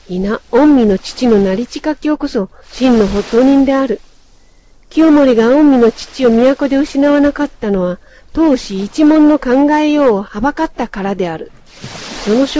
稲、御身の父の成近卿こそ真の発当人である。清盛が御身の父を都で失わなかったのは、当主一門の考えようをはばかったからである。その証